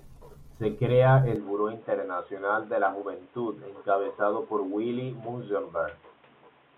Se crea el Buró Internacional de la Juventud encabezado por Willi Münzenberg.